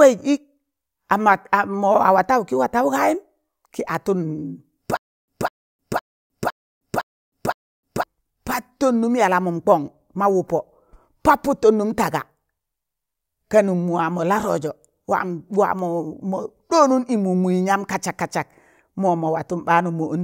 waịz ịk am mọ wọ watawụ kị wataụ gayịm kị atau pattụn nụm yalamụn kọng ma wụpọ, paputọn nụm taga, ka nụm wama la rọza wawamọ ɗoonum ịmụ minya kasak kazak. Mọ mọ watụn ɓaanzẹ